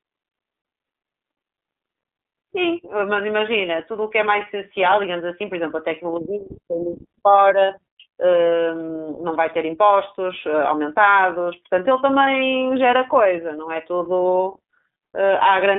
Sim, mas imagina, tudo o que é mais essencial, digamos assim, por exemplo, a tecnologia, foi muito fora, hum, não vai ter impostos, eh, aumentados, portanto, ele também gera coisa, não é tudo, eh, à grande